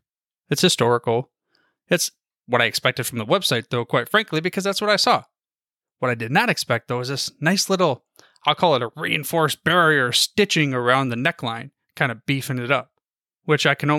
it's historical. It's what I expected from the website, though, quite frankly, because that's what I saw. What I did not expect, though, is this nice little, I'll call it a reinforced barrier stitching around the neckline, kind of beefing it up which I can